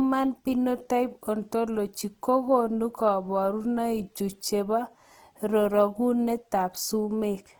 Human Phenotype Ontology kokonu koborunoikchu chebo rorokunetab sumek.